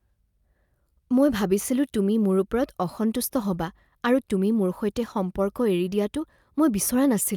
মই ভাবিছিলোঁ তুমি মোৰ ওপৰত অসন্তুষ্ট হ'বা আৰু তুমি মোৰ সৈতে সম্পৰ্ক এৰি দিয়াটো মই বিচৰা নাছিলোঁ